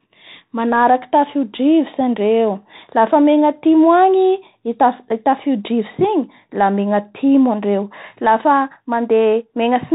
Manaraky tafiondrivotsy andreo lafa megna atimo agny i ta-tafiondrivotsy igny la megna atimo andreo lafa mande megna